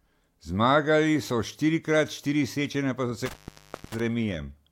Zmagali so štirikrat, štiri srečanja pa so se z remijem.